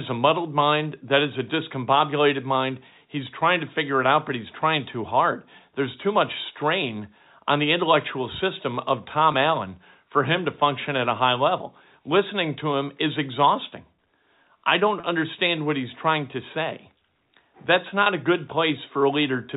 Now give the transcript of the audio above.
is a muddled mind. That is a discombobulated mind. He's trying to figure it out, but he's trying too hard. There's too much strain on the intellectual system of Tom Allen for him to function at a high level. Listening to him is exhausting. I don't understand what he's trying to say. That's not a good place for a leader to